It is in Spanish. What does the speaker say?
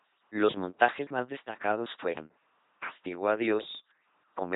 Los montajes más destacados fueron "Castigo a Dios",